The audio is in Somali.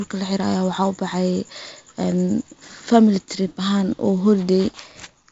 laxirey ayaan waxaan ubexe een family trip ahaan oo holidsy